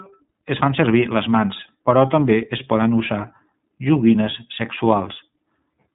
es fan servir les mans, però també es poden usar joguines sexuals.